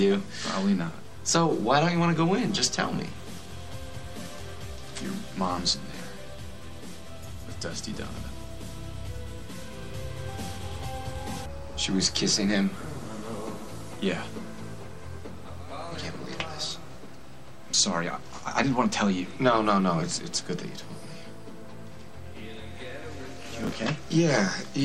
you. Probably not. So, why don't you want to go in? Just tell me. Your mom's in there. With Dusty Donovan. She was kissing him? Yeah. I can't believe this. I'm sorry, I, I didn't want to tell you. No, no, no, it's, it's good that you told me. You okay? Yeah,